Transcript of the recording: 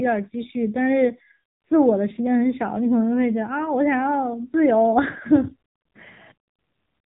点儿积蓄，但是自我的时间很少，你可能会觉得啊，我想要自由。